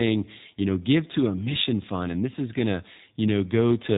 saying you know give to a mission fund and this is going to you know go to